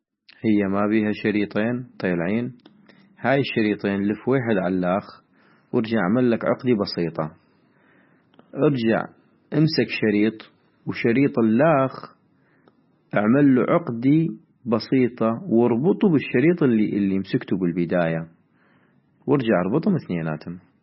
هي ما بيها شريطين طيلعين؟ - هاي الشريطين لف ويحد عاللخ وارجع اعملك عقدي بسيطة ، ارجع امسك شريط ، وشريط الخ اعملو عقدي بسيطة واربطو بالشريط الي امسكتو بالبداية ، وارجع اربطم ثنيناتم